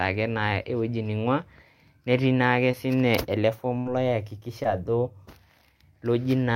ake ewueji ning'ua. Netii naake siinye ele form laiakikisha ajo loji